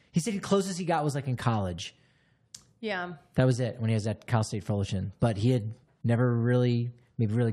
He said the closest he got was like in college. Yeah. That was it when he was at Cal State Fullerton. But he had never really, maybe really